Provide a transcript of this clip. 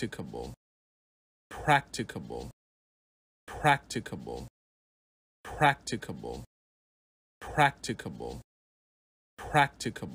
practicable practicable practicable practicable practicable practicable practicable